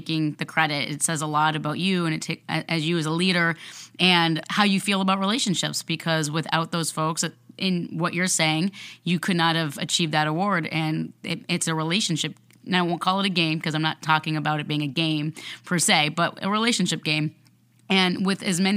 taking the credit. It says a lot about you and it t- as you as a leader and how you feel about relationships because without those folks, uh, in what you're saying, you could not have achieved that award. And it, it's a relationship. Now, I won't call it a game because I'm not talking about it being a game per se, but a relationship game and with as many